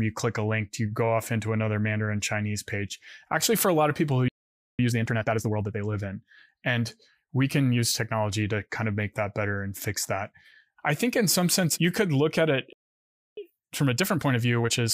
you click a link you go off into another Mandarin Chinese page. Actually for a lot of people who use the internet that is the world that they live in. And we can use technology to kind of make that better and fix that. I think in some sense you could look at it from a different point of view, which is